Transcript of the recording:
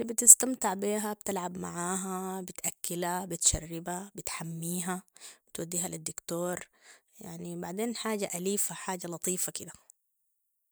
بتستمتع بيها وبتلعب معاها بتأكلها وبتشربها وبتحميها وبتوديها للدكتور يعني بعدين حاجة أليفة حاجة لطيفة كده